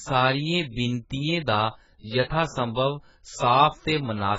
सारियें विनतियें दा यथासंभव साफ ते मनासब